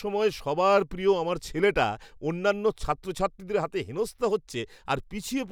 সময় সবার প্রিয় আমার ছেলেটা অন্যান্য ছাত্রছাত্রীদের হাতে হেনস্থা হচ্ছে আর পিছিয়ে